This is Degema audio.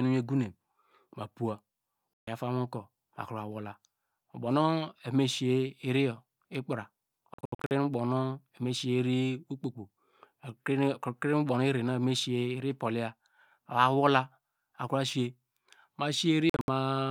mi vom egone mada puwa tam ivom ukur ma kro wa wola ubow nu eva me seyi iri ikpra okro kiri mu ubow nu eva me siye iri ukpo kpo okro kiri mu ubow nu eva mesiye iri ipohiya ma wola makro vayi siye ma siye iri yor ma-